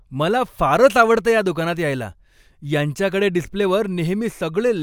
मला फारच आवडतं या दुकानात यायला. यांच्याकडे डिस्प्लेवर नेहमी सगळे